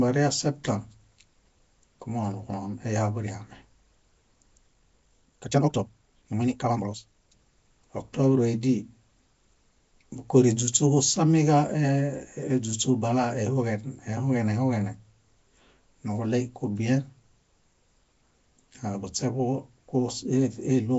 ombareya septãb kumooġo nuġuloŋ eyaḃuriame. Katian oktob, numuinikaḃambuloos. Oktobue díi, búkoriźuśu kúsamieźuśu bala ehuġen ehuġen ehuġene, nuġuɭey kubien, naġuśeḃuġo kulos iɭũḃuġo